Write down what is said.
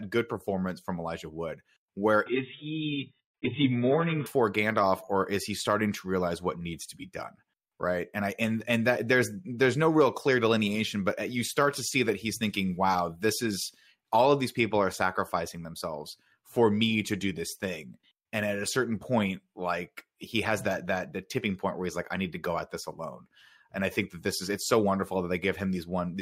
good performance from Elijah Wood. Where is he? Is he mourning for Gandalf, or is he starting to realize what needs to be done? Right, and I and and that there's there's no real clear delineation, but uh, you start to see that he's thinking, "Wow, this is all of these people are sacrificing themselves for me to do this thing." And at a certain point, like he has that that the tipping point where he's like, "I need to go at this alone." And I think that this is it's so wonderful that they give him these one